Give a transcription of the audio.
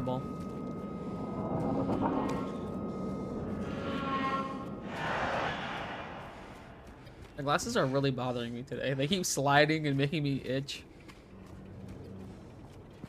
The glasses are really bothering me today. They keep sliding and making me itch.